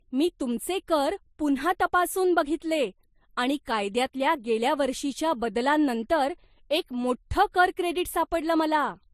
मी तुमचे कर पुन्हा तपासून बघितले आणि कायद्यातल्या गेल्या वर्षीच्या बदलांनंतर एक मोठ्ठं कर क्रेडिट सापडलं मला!